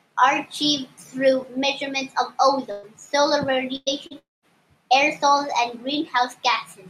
achieved through measurements of ozone, solar radiation, aerosols and greenhouse gases.